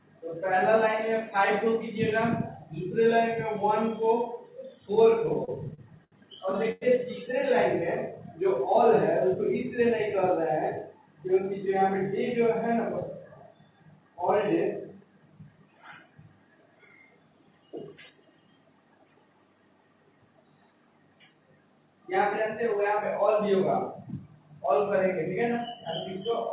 तो पहला लाइन है फाइव को कीजिएगा दूसरे लाइन में वन को फोर को और देखिए तीसरे लाइन में जो ऑल है उसको इसलिए नहीं कर रहा है क्योंकि जो यहाँ पे डी जो है ना order यहाँ पे अंत होगा यहाँ पे ऑल भी होगा ऑल करेंगे ठीक है ना अब इसको